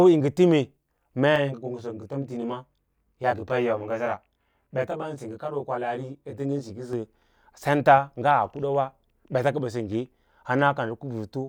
ringa tine me konga sak nga tom tinins yaake oak yi yau ma ngase ra bets ban sengge kadoo kwalaari u yin siki sneta nga kudawa. beta ka na sengge hana kan kubsulu